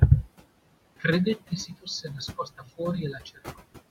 Credette si fosse nascosta fuori e la cercò,